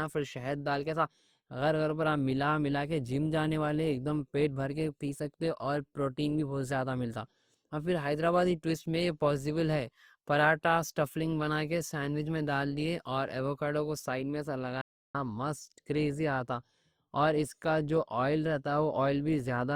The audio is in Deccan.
کے، پھر شہد ڈال کے، گھر گھر پورا ملا کے جم جانے والا۔ اکدم پیٹ بھر کے پی سکتے اور پروٹین بھی بہت زیادہ ملتا۔ اور پھر حیدرآبادی ٹویسٹ میں یہ پوسیبل ہے، پراتھا اسٹفنگ بنا کے سینڈوِچ میں ڈال دیئے اور ایووکاڈو کو سائیڈ میں سا لگائے مست کریزی آتا۔ اور اس کا جو آئل رہتا وہ آئل بھی زیادہ